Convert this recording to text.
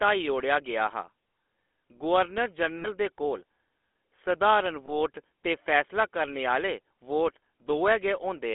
घटाई ओड़ेआ गेआ हा; गवर्नर जनरल दे कोल सधारण वोट ते फैसला करने आह्‌‌ले वोट दोऐ गै होंदे